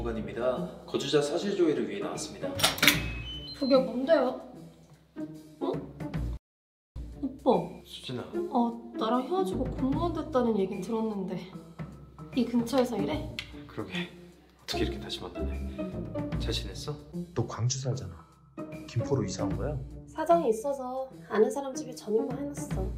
주무관입니다. 거주자 사실조회를 위해 나왔습니다. 그게 뭔데요? 어? 오빠. 수진아. 어 나랑 헤어지고 공무원 됐다는 얘긴 들었는데 이 근처에서 일해? 그러게 어떻게 이렇게 다시 만나네. 잘 지냈어? 너 광주 살잖아. 김포로 이사 온 거야? 사정이 있어서 아는 사람 집에 전입금 해놨어.